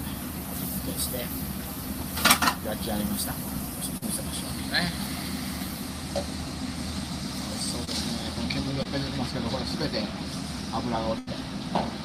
付けして焼き上げましたちょっと見せましょうね美味しそうですねこの煙がいっぱい出てますけどこれ全て油が落ちて